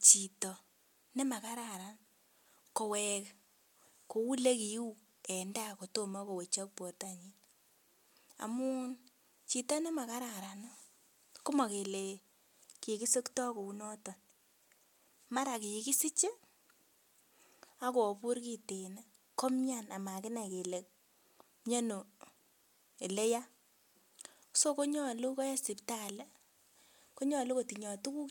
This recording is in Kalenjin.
chito nemakararan kowek kou elekiuu en taa kotomo kowechok bortonyin amun chito nemakararan ih komokele kikisiktoo kou noton mara kikisich ih akobur kiten ih komian amakinai kele miono eleyaa so konyolu en sipitali konyolu kotindoo tuguk